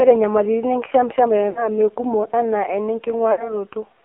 Ore nyamalaritin enkishamishamare mekumok anaa nenkinguaroto.